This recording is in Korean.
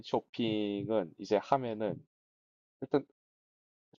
쇼핑은 이제 하면은 일단